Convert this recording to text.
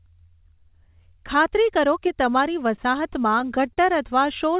ખાતરી કરો કે તમારી વસાહતમાં ગટર અથવા